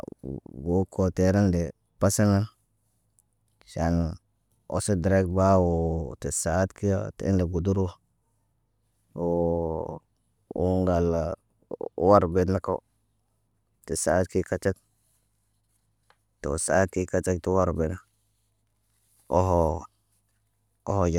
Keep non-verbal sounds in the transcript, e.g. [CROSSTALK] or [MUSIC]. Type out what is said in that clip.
[HESITATION] go koteran nde pasa nan. Ʃaan ose direk ɓaawoo ti saat kiɲa ti indi gudurwo. Woo, wo ŋgal warabet na ko tə sa- at ki kacak. To sa- at ki kacak tə warbana. Oho, oho